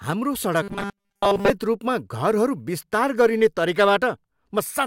हाम्रो सडकमा अवैध रूपमा घरहरू विस्तार गरिने तरिकाबाट म